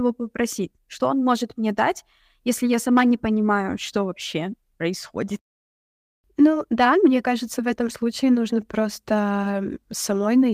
него попросить, что он может мне дать, если я сама не понимаю, что вообще происходит. Ну да, мне кажется, в этом случае нужно просто самой